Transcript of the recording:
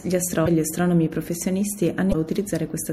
astrofili gli astronomi professionisti hanno ad utilizzare questa